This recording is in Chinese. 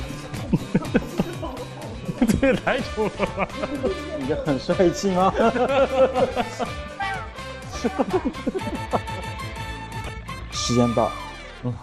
这也太丑了，吧！你这很帅气吗？时间到，嗯，